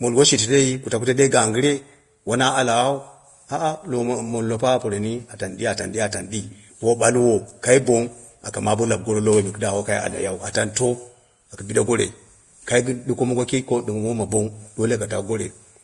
molwo shi tandei? Ku taka tunde gangiri, wana alawau, ah mollofa a tani ɗi ata ɗii bo wu ɗalwo kai bong aka ma bo labgoro lowoi kiduwa wakai alayan atan atanito aka biɗe goroi, aka ma bo law goro lowoi mi kɨda wokai aly kai gɨn ɗuko mong ki ɗuko mo bong dole ka taa goreni,